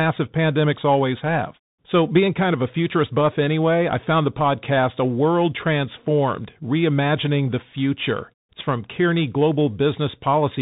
Massive pandemics always have. So, being kind of a futurist buff anyway, I found the podcast A World Transformed Reimagining the Future. It's from Kearney Global Business Policy